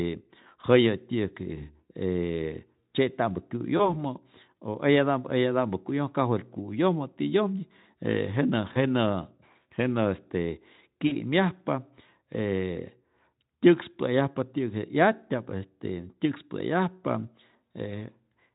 jäyä ti'yäk ee tzye'ta'mpä kyu'yojmä o eyata'pä eyata'mpä ku'yoj kajwel kuyojmä ti'yojmo e jenä jenä jenä este ki'myajpa tyä'kspä'ayajpa ti'yäk je 'yatyap este tyä'kspä'ayajpa e